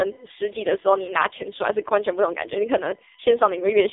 跟实体的时候你拿钱出来是完全不同感觉？你可能线上你会越下